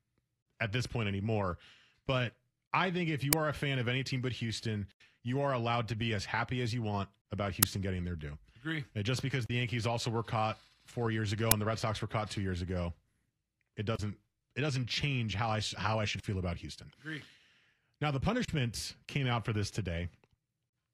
at this point anymore. But I think if you are a fan of any team but Houston, you are allowed to be as happy as you want about Houston getting their due. Agree. And just because the Yankees also were caught four years ago and the Red Sox were caught two years ago, it doesn't it doesn't change how I how I should feel about Houston. Agree. Now the punishment came out for this today.